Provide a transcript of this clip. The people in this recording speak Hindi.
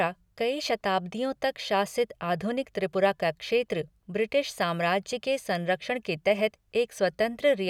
कई शताब्दियों तक शासित आधुनिक त्रिपुरा का क्षेत्र ब्रिटिश साम्राज्य के संरक्षण के तहत एक स्वतंत्र